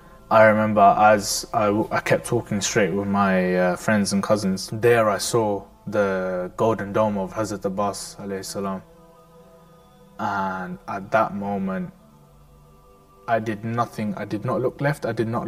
I remember as I, kept talking straight with my uh, friends and cousins, there I saw the Golden Dome of Hazrat Abbas salam. And at that moment, I did nothing. I did not look left, I did not